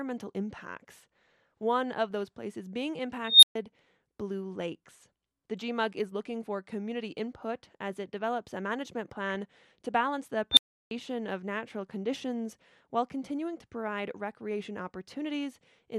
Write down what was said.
environmental impacts. One of those places being impacted, Blue Lakes. The GMUG is looking for community input as it develops a management plan to balance the preservation of natural conditions while continuing to provide recreation opportunities in